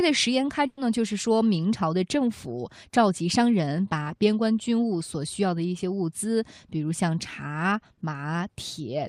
的食盐开中呢，就是说明朝的政府召集商人，把边关军务所需要的一些物资，比如像茶、马、铁、